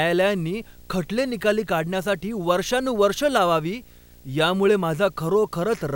न्यायालयांनी खटले निकाली काढण्यासाठी वर्षानुवर्षं लावावी, यामुळे माझा खरोखरच